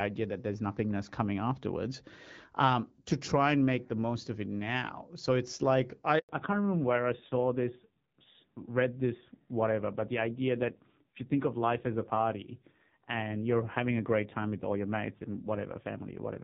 idea that there's nothingness coming afterwards, um, to try and make the most of it now. So it's like, I, I can't remember where I saw this, read this, whatever, but the idea that if you think of life as a party, and you're having a great time with all your mates and whatever family or whatever,